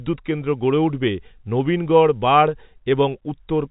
বিদ্যুত্কেন্দ্র গড়ে উঠবে, নবিনগর বাঢ়, এবং, উত্তর